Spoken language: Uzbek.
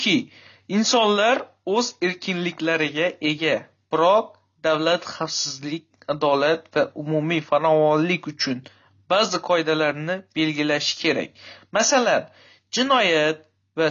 insonlar o'z erkinliklariga ega. Biroq, davlat xavfsizlik, adolat va umumiy farovonlik uchun ba'zi qoidalarni belgilashi kerak, masalan, jinoyat va